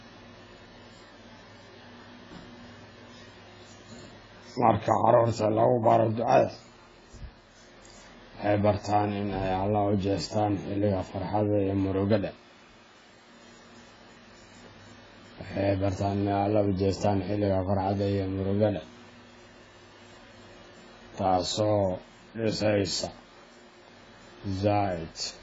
Marka carruurta lagu baro ducada, waxay bartaan in ay Alle u jeestaan xilliga farxadda iyo murugada, taasoo dhisaysa zaid.